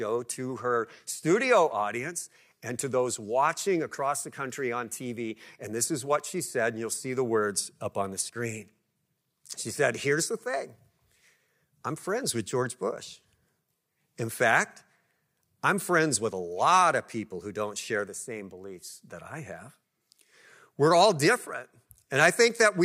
show to her studio audience and to those watching across the country on TV. And this is what she said, and you'll see the words up on the screen. She said, Here's the thing I'm friends with George Bush. In fact, I'm friends with a lot of people who don't share the same beliefs that I have. We're all different. And I think that